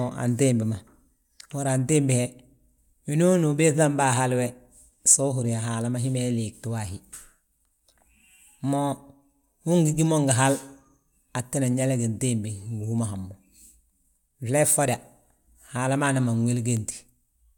mo antimbi ma, uhúri yaa antimbi he, hinooni ubiiŧan be a hali he, so uhúri yaa Haala ma hi ma hi liigti wa a hi ma. Mo ungi gí mo ngi hal, atinan yali gintimbi, ngi hú ma hammu. Flee ffoda, Haala ma aman wéliginti,